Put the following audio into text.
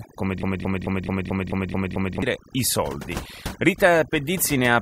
come seguire i soldi. Rita Pedizzi ne ha